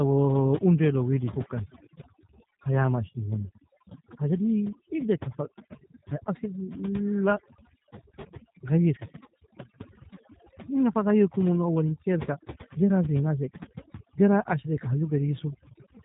woo unde lon widi kukan, fa yama ashringona, haja digideka fa- ay asila ghayirsi, minga fa ghayir kumunu? Awalin kailka gera zey elnaseak, gera ashirika haju geryisu,